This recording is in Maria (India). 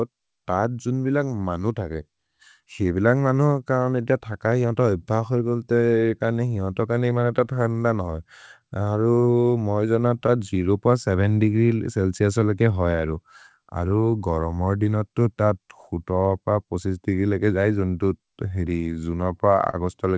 त जुन् बिलन्ग् मनु थगे, से बिलन्ग् मनु कौन् एत थक हिअत होइ, भखर् गोल्ते हिअत कने इमन त थन्द नहोइ, अरो मै जन त प देग्री चेल्चिउस् लोके होइ अरो। अरो गरमोदिन् अतो त तुत प लोके जै जुन्तो हेरि जुन प औगुस्त